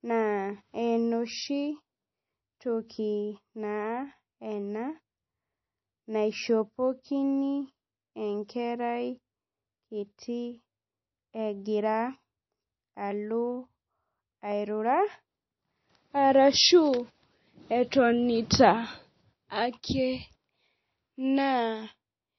naa enoshi toki naa ena naishopokini enkerai kiti egira alo airura arashu etonita ake naa